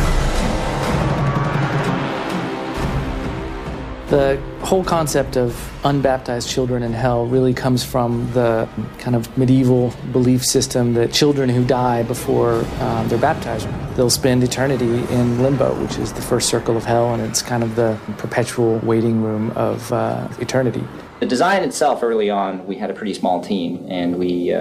The whole concept of unbaptized children in hell really comes from the kind of medieval belief system that children who die before um, they're baptized, they'll spend eternity in limbo, which is the first circle of hell, and it's kind of the perpetual waiting room of uh, eternity. The design itself, early on, we had a pretty small team, and we